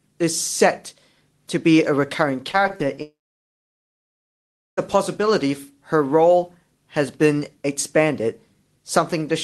is set to be a recurring character in a possibility her role has been expanded, something the